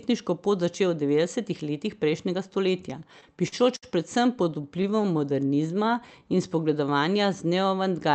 pesniško pot začel v devetdesetih letih prejšnjega stoletja, pišoč predvsem pod vplivom modernizma in spogledovanja z neoavantgardami.